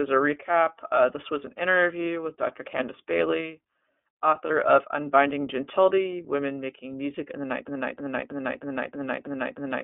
as a recap, uh, this was an interview with Dr. Candace Bailey, author of Unbinding Gentility Women Making Music in the 19th the